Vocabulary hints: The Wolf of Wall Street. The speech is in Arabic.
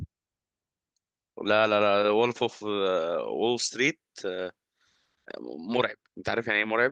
لا لا لا وولف اوف وول ستريت مرعب انت عارف يعني ايه مرعب